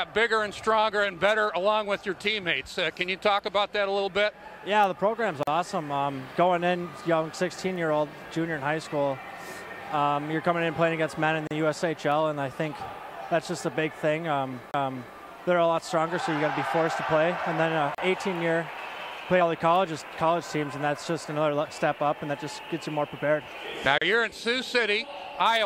bigger and stronger and better along with your teammates. Uh, can you talk about that a little bit? Yeah, the program's awesome. Um, going in, young 16-year-old, junior in high school, um, you're coming in playing against men in the USHL, and I think that's just a big thing. Um, they're a lot stronger, so you got to be forced to play. And then an 18-year play all the colleges, college teams, and that's just another step up, and that just gets you more prepared. Now you're in Sioux City, Iowa.